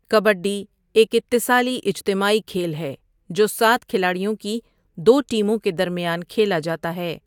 کبڈی ایک اتصالی اجتماعی کھیل ہے جو سات کھلاڑیوں کی دو ٹیموں کے درمیان کھیلا جاتا ہے۔